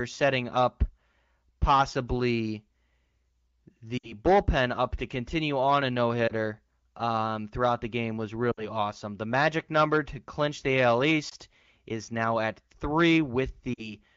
setting up possibly the bullpen up to continue on a no-hitter um, throughout the game was really awesome. The magic number to clinch the AL East is now at three with the